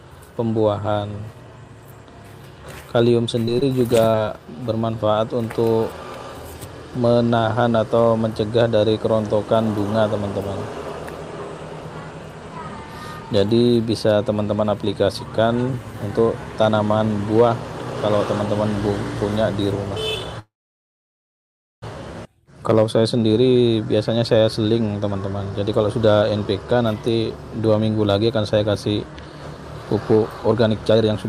pembuahan kalium sendiri juga bermanfaat untuk menahan atau mencegah dari kerontokan bunga teman-teman jadi bisa teman-teman aplikasikan untuk tanaman buah kalau teman-teman punya di rumah kalau saya sendiri biasanya saya seling teman-teman jadi kalau sudah NPK nanti dua minggu lagi akan saya kasih pupuk organik cair yang